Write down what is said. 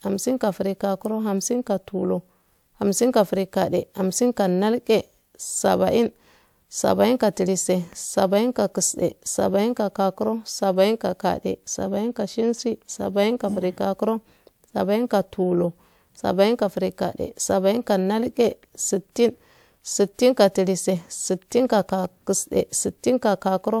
hamsinka girgakuro hamsinka tulur hamsinka grigade hamsinka nalge sabin sabain kalise sabainka kakisde sabainka kaga sabainka kagade sabainka shensi sabainka girgakuro sabainka tulur sabainka grigade sabainka nalge sitinka sittinka kalise sittinka kakisde sittinka kaga